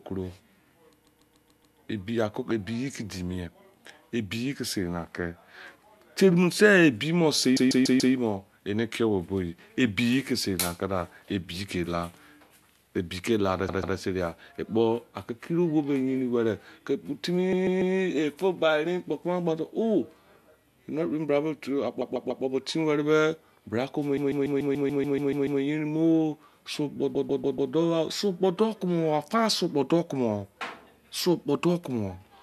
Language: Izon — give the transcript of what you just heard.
moo ebiyee kedimieen, ebike eladeseria brafini yiu rinmoo suokpoo doughaa pasoukpoo douku mooni